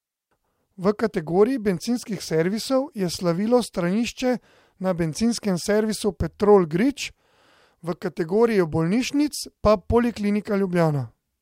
V kategoriji bencinskih servisov je slavilo stranišče na Bencinskem servisu Petrol Grič, v kategoriji bolnišnic pa Poliklinika Ljubljana.